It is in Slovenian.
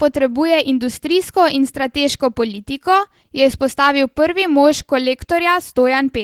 potrebuje industrijsko in strateško politiko, je izpostavil prvi mož Kolektorja Stojan